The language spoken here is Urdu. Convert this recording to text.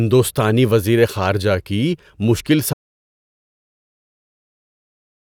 ہندوستانی وزیر خارجہ کی مشکل